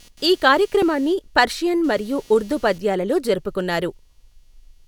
ఈ కార్యక్రమాన్ని పర్షియన్ మరియు ఉర్దూ పద్యాలలో జరుపుకున్నారు.